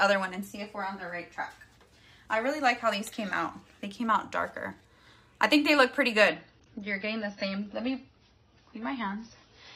other one and see if we're on the right track. I really like how these came out. They came out darker. I think they look pretty good. You're getting the same. Let me clean my hands.